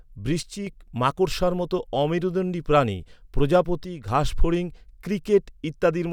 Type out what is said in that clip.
বিছে, মাকড়সার মতো অমেরুদণ্ডী প্রাণী, প্রজাপতি, ঘাসফড়িং, ঝিঁঝিঁ পোকা ইত্যাদির